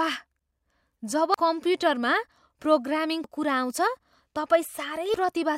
वाह! जब कम्प्युटरमा प्रोग्रामिङको कुरा आउँछ तपाईँ साह्रै प्रतिभाशाली